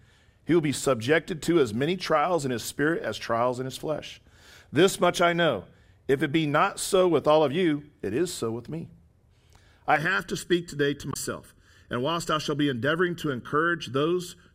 He will be subjected to as many trials in his spirit as trials in his flesh. This much I know. If it be not so with all of you, it is so with me. I have to speak today to myself. And whilst I shall be endeavoring to encourage those